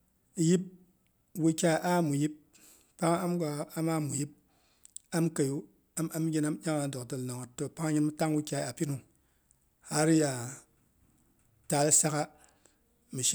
Yip wukyai ah muyip pang am gwa ama mhyip am khiyu am anyin am dyaangha dogdol, toh pang nyin mɨ tangwukyai ahpinung har ya taal sak'gha mishi